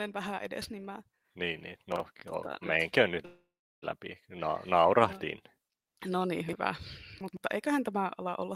vähän edes, niin mä niin, niin. No, tota, meinkö nyt läpi? Na- naurahtiin. No, no niin, hyvä. Mutta eiköhän tämä ala olla